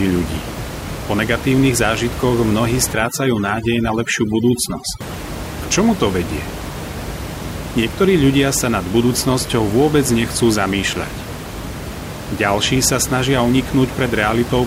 ľudí. Po negatívnych zážitkoch mnohí strácajú nádej na lepšiu budúcnosť. K čomu to vedie? Niektorí ľudia sa nad budúcnosťou vôbec nechcú zamýšľať. Ďalší sa snažia uniknúť pred realitou